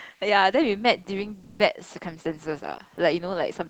ya then we made during bad circumstances ah like you know like something